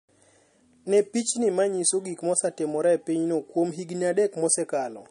Ne pichni ma nyiso gik mosetimore e pinyno kuom higini adek mosekalo.